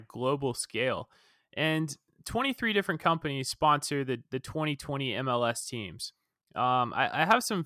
global scale. And 23 different companies sponsor the, the 2020 MLS teams. Um, I, I, have some